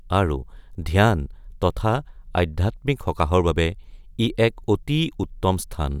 আৰু ধ্যান তথা আধ্যাত্মিক সকাহৰ বাবে ই এক অতি উত্তম স্থান।